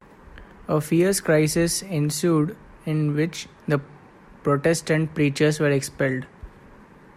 A fierce crisis ensued in which the Protestant preachers were expelled.